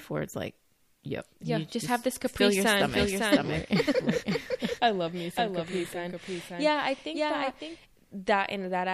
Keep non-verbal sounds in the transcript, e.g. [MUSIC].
before it's like, yep, yeah, just, just, have this Capri Sun. your stomach, [LAUGHS] right? [LAUGHS] I love me some Capri Sun. Yeah, I think that that in that